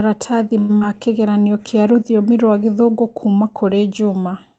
maratathi ma kĩgeranio kĩa rũthiomi rwa Gĩthũngũ kũũma kũrĩ Juma